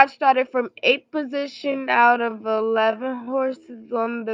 started from eighth position out of eleven horses on the